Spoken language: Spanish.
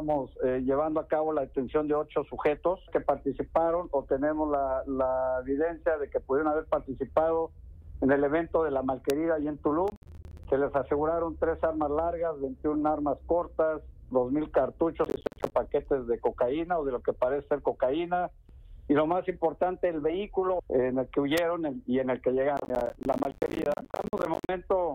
eh, llevando a cabo la detención de ocho sujetos que participaron o tenemos la, evidencia de que pudieron haber participado en el evento de la malquerida y en Tulum. Se les aseguraron tres armas largas, 21 armas cortas, 2000 cartuchos, 18 paquetes de cocaína o de lo que parece ser cocaína. Y lo más importante, el vehículo en el que huyeron y en el que llegaron eh, la malquerida. Estamos de momento